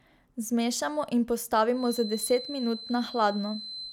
Zmešamo in postavimo za deset minut na hladno.